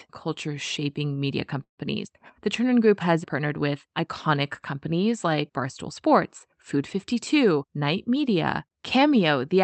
culture shaping media companies. The Chernin Group has partnered with iconic companies like Barstool Sports, Food 52, Night Media, Cameo, The